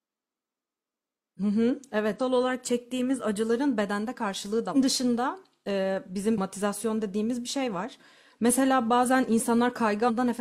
Evet ruhsal olarak çektiğimiz acıların bedende karşılığı da dışında e, bizim somatizasyon dediğimiz bir şey var. Mesela bazen insanlar kaygı anında nefes